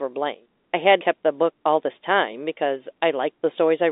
were blank. I had kept the book all this time because I liked the stories I